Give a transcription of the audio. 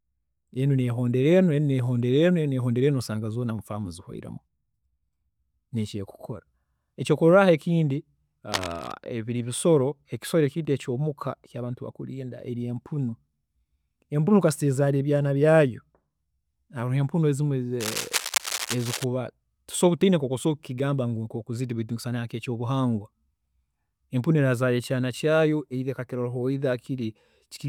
enu nehondera enu, enu nehondera enu, enu nehondera enu nosanga zoona mu faamu zihwiiremu, nikyo ekukora. Ekyokurorraho ekindi, ekisolo ekindi ekyomuka eki abantu bakurinda eba mpunu, empunu kasita ezzara ebyaana byaayo, haroho empunu ezimu ezikuba, nkoku osobola kukigamba baitu nikisana nkekyobuhangwa, empunu eraazaara ekyaana kyayo ekakirolaho ekikiriniingire